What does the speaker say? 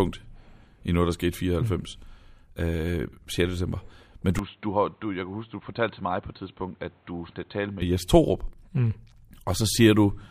i noget, der skete 94, mm. øh, 6. december. Men du, du har, du, jeg kan huske, du fortalte til mig på et tidspunkt, at du talte med Jes Torup, mm. og så siger du,